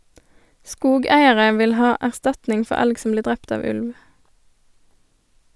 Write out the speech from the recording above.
Skogeiere vil ha erstatning for elg som blir drept av ulv.